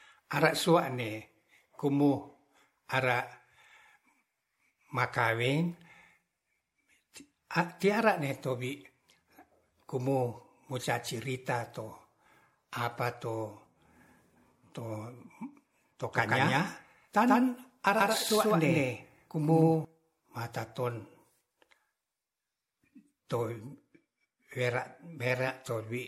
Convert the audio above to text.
Are sua'ne kumu ara makaweng tiara ne tobi kumu mucacuruta to apato to kanya tan ara sua'ne kumu mataton to wera bera towi